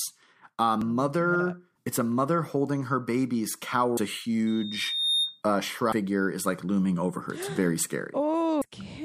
Um, mother. It's a mother holding her babies, cowering a huge uh, shrouded figure is like looming over her. It's very scary. Oh, scary!